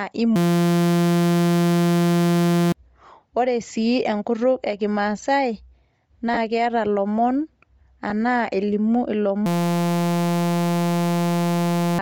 imoku. Ore si enkutuk ekimaasai, na ketaa ilomon enaa elimu ilomon